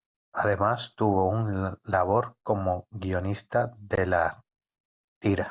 Además, tuvo un labor como guionista de la tira.